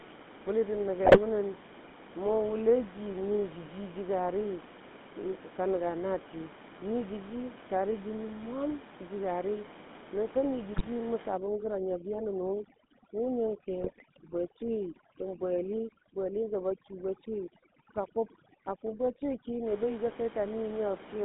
gʊlər dən nəngai mənən mo wʊlai ji ni dəji jəgari ka nənga natii, ni dəji karə jəni mwam jəgari nyənkə ni dəji məsubəmən gəra a nyabi a nənʊwʊng, kʊ nyənke bwechʊwi tən bweli, bweli gəba chʊ bwechʊwi kəka kʊb, a kʊb bwechʊwiki me ba yəga keita ni hiyʊ a sʊwe